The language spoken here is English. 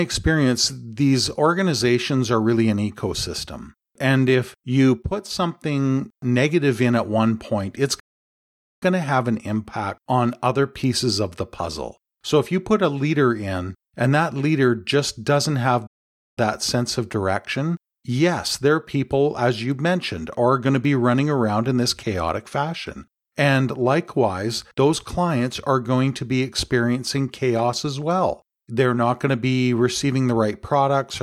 experience, these organizations are really an ecosystem. And if you put something negative in at one point, it's going to have an impact on other pieces of the puzzle. So if you put a leader in and that leader just doesn't have that sense of direction, yes, their people, as you mentioned, are going to be running around in this chaotic fashion. And likewise, those clients are going to be experiencing chaos as well. They're not going to be receiving the right products